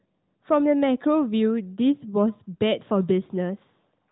from the macro view this was bad for business